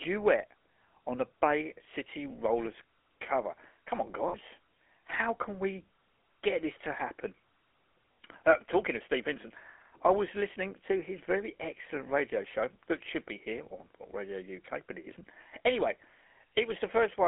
duet on a Bay City Rollers cover? Come on, guys. How can we get this to happen? Uh, talking of Steve Vincent, I was listening to his very excellent radio show that should be here on Radio UK, but it isn't. Anyway, it was the first one